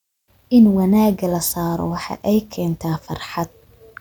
In wanaaga la saaro waxa ay keentaa farxad.